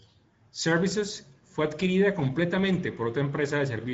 Services fue adquirida completamente por otra empresa de servicios